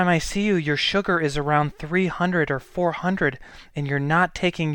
I see you, your sugar is around 300 or 400, and you're not taking